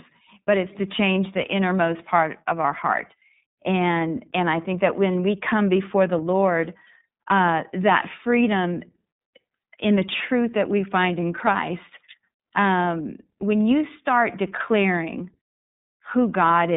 but it's to change the innermost part of our heart. And and I think that when we come before the Lord, uh, that freedom in the truth that we find in Christ, um, when you start declaring who God